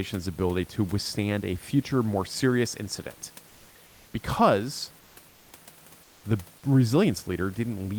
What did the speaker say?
ability to withstand a future more serious incident. Because the resilience leader didn't